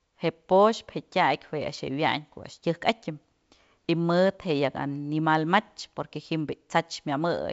Je'e po'oxpë je'e tyak jue a'ax je'e wyañ ko'o a'ax tyëkatyën y mëd je'e yak animal mach porque ji'im bi'i t'sach myëmëy